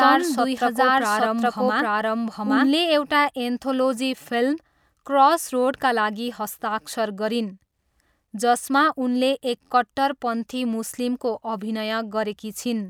सन् दुई हजार सत्रको प्रारम्भमा, उनले एउटा एन्थोलोजी फिल्म क्रसरोडका लागि हस्ताक्षर गरिन्, जसमा उनले एक कट्टरपन्थी मुस्लिमको अभिनय गरेकी छिन्।